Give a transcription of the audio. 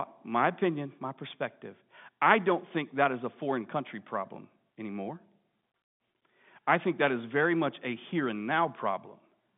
my opinion, my perspective. I don't think that is a foreign country problem anymore. I think that is very much a here and now problem